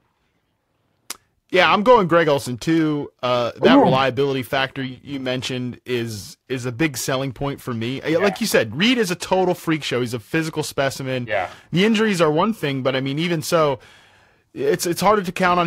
Yeah, I'm going Greg Olsen too. Uh, that Ooh. reliability factor you mentioned is is a big selling point for me. Yeah. Like you said, Reed is a total freak show. He's a physical specimen. Yeah, the injuries are one thing, but I mean, even so, it's it's harder to count on